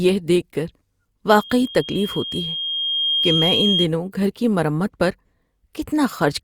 یہ دیکھ کر واقعی تکلیف ہوتی ہے کہ میں ان دنوں گھر کی مرمت پر کتنا خرچ